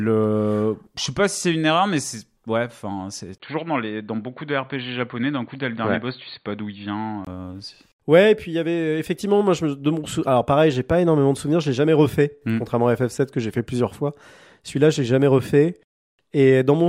le, je sais pas si c'est une erreur, mais c'est ouais, enfin c'est toujours dans les, dans beaucoup de RPG japonais. D'un coup, t'as le dernier boss, tu sais pas d'où il vient. Euh, ouais, et puis il y avait effectivement, moi je me, de mon alors pareil, j'ai pas énormément de souvenirs, je l'ai jamais refait, hmm. contrairement à FF7 que j'ai fait plusieurs fois. Celui-là, j'ai jamais refait. Et dans mon